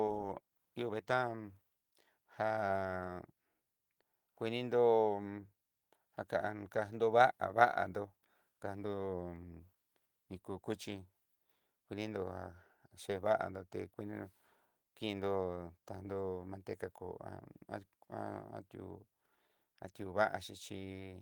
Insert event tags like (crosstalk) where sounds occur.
Ihó-ihó vetan, ja kuinindó (hesitation) jakandó va'a vandó kando ni ku kuxhí, kudindó (hesitation) evando tí cuenta kindó, tando manteca kó (hesitation) an (hesitation) ó (hesitation) ó va xhiyi